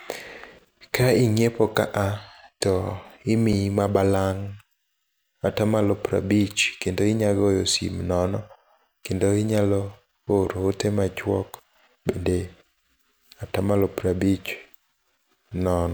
Ka inyiepo ka to imiyi mabalang' kata malup pirabich kendo inyagoyo sim nono, kendo inya oro ode machuok bende atamalo pirabich nono.